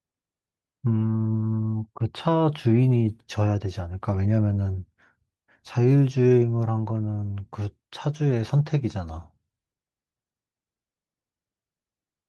음, 그 차 주인이 져야 되지 않을까? 왜냐면은 자율주행을 한 거는 그 차주의 선택이잖아.